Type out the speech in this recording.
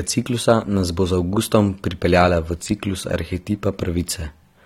ciklusa, nas bo z avgustom pripeljala v ciklus arhetipa Pravice.